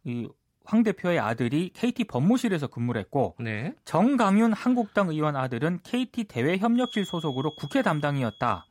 이황 대표의 아들이 KT 법무실에서 근무를 했고 네. 정강윤 한국당 의원 아들은 KT 대외협력실 소속으로 국회 담당이었다라고